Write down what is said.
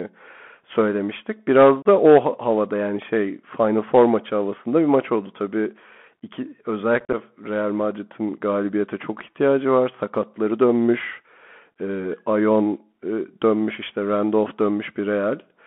söylemiştik. Biraz da o havada yani şey Final Four maçı havasında bir maç oldu tabii. iki özellikle Real Madrid'in galibiyete çok ihtiyacı var. Sakatları dönmüş. E, Ayon e, dönmüş işte Randolph dönmüş bir Real.